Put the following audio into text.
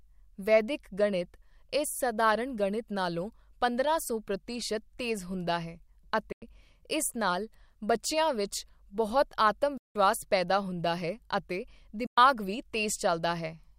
ਵੈਦਿਕ ਗਣਿਤ ਇਸ ਸਧਾਰਣ ਗਣਿਤ ਨਾਲੋਂ ਪੰਦਰਾਂ ਸੌ ਪ੍ਰਤੀਸ਼ਤ ਤੇਜ਼ ਹੁੰਦਾ ਹੈ ਅਤੇ ਇਸ ਨਾਲ ਬੱਚਿਆਂ ਵਿੱਚ ਬਹੁਤ ਆਤਮ ਵਿਸ਼ਵਾਸ ਪੈਦਾ ਹੁੰਦਾ ਹੈ ਅਤੇ ਦਿਮਾਗ਼ ਵੀ ਤੇਜ਼ ਚਲਦਾ ਹੈ।